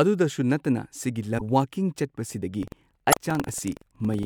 ꯑꯗꯨꯗꯁꯨ ꯅꯠꯇꯅ ꯁꯤꯒꯤ ꯋꯥꯀꯤꯡ ꯆꯠꯄꯁꯤꯗꯒꯤ ꯍꯛꯆꯥꯡ ꯑꯁꯤ ꯃꯌꯦꯡ